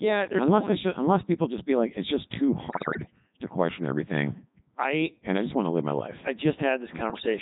Yeah, there's unless just, unless people just be like it's just too hard to question everything. I and I just want to live my life. I just had this conversation